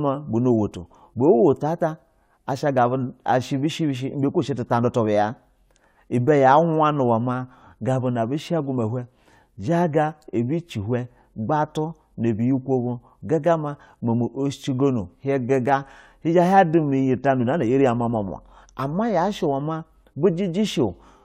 blo buna wuto, bawato ata asha ga bu ata bishe tundadu tu buya ibe ya wani ya ma ga bu a bishi gasuma uinin zha ga abu ci hun gba tu suga ma na buyi kulo bu hin mama ushi ci gonu hin jiga hin zha ha ma iyi utandu na ire ya ma umuma ama yashɛ uwe ma hin jijisho.